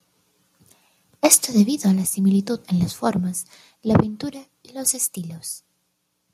Esto debido a la similitud en las formas, la pintura y los estilos.